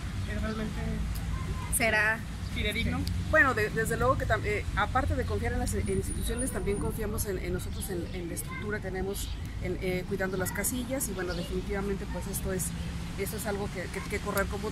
realmente será fidedigno? Bueno, desde luego que eh, aparte de confiar en las instituciones, también confiamos en, nosotros, en, la estructura tenemos, en, eh, cuidando las casillas y bueno, definitivamente pues esto es eso es algo que, tiene que correr como